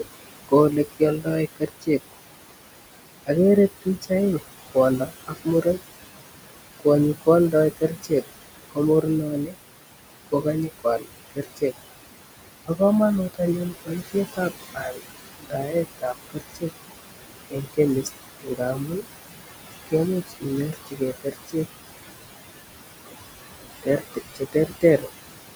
ko ole kioldo kerichek okere pichaik kwondo ak muren kwonyi kweondoo kerichek ko muren ko konyokwal kerichek bo komonut anyun boishet ab aidaet ab keriche en chemist ngamun kemuch inyorchi gee kerichek cheterter